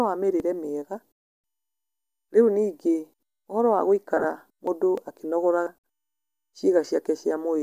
wa mĩrĩĩre mĩega. Rĩu ningĩ ũhoro wa gũikara mũndũ akĩnogoraga ciĩga ciake cia mwĩrĩ.